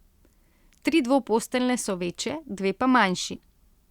Tri dvoposteljne so večje, dve pa manjši.